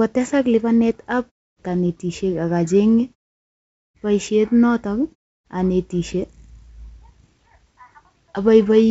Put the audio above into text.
Ngotesak lipanetab kanetisiek akacheng'e boisiet notok anetisie, abaibaitu